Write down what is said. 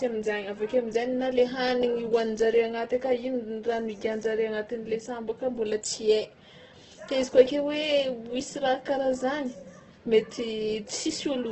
amin-jany, avy akeo amin-jany na le hanigny hohanin-jare agnaty aka ino ny rano igian-jareo agnatin'le samba aka mbôla tsy hay; ke izy koa ake hoe ho hisy raha karaha zany, mety tsisy olo